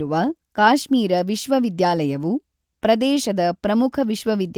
ಕಾಶ್ಮೀರ ವಿಶ್ವವಿದ್ಯಾಲಯವು ಾ ಪ್ರದೇಶದ ಪ್ರಮುಖ